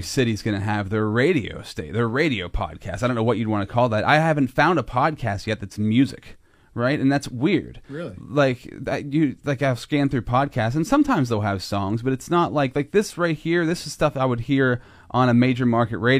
city's gonna have their radio state, their radio podcast. I don't know what you'd want to call that. I haven't found a podcast yet that's music right? And that's weird. Really? Like that you like I've scanned through podcasts and sometimes they'll have songs, but it's not like like this right here, this is stuff I would hear on a major market radio